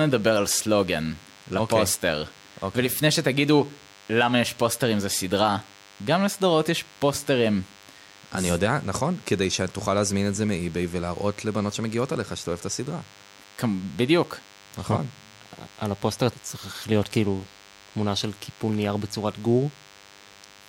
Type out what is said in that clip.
נדבר על סלוגן אוקיי. לפוסטר. Okay. אוקיי. Okay. ולפני שתגידו למה יש פוסטרים זה סדרה, גם לסדרות יש פוסטרים. אני יודע, נכון, כדי שתוכל להזמין את זה מאי-ביי ולהראות לבנות שמגיעות אליך שאתה אוהב את הסדרה. בדיוק. נכון. על הפוסטר צריך להיות כאילו תמונה של קיפול נייר בצורת גור,